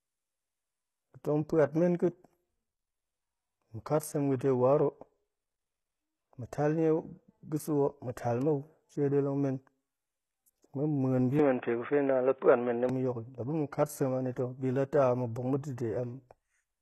ga̱tong pa̱at men ka̱a̱t ma̱ kat sem ga̱de waar o, ma̱ tal nie ga̱sa̱ o, ma̱ tal mou, shie ɗeleng men, ma̱n ma̱en bi men pega̱pe naan la pa̱an men ɗe ma̱ yok i, laba̱ ma̱kat sem anitoe, bilata